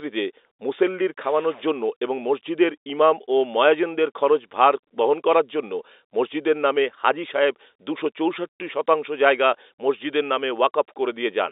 রাত্রিতে মুসেল্লির খাওয়ানোর জন্য এবং মসজিদের ইমাম ও ময়াজিনদের খরচ ভার বহন করার জন্য মসজিদের নামে হাজী সাহেব দুশো চৌষট্টি শতাংশ জায়গা মসজিদের নামে ওয়াকব করে দিয়ে যান